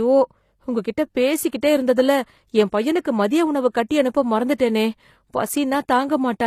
உங்க கிட்டே பேசிக்கிட்டே இருந்ததுல, என் பையனுக்கு மதிய உணவு கட்டி அனுப்ப மறந்துட்டேனே... பசின்னா தாங்க